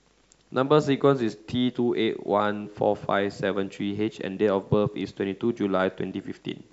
number sequence is T two eight one four five seven three H and date of birth is twenty two July twenty fifteen